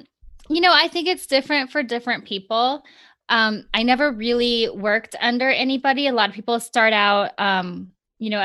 you know, I think it's different for different people. Um, I never really worked under anybody. A lot of people start out, um, you know,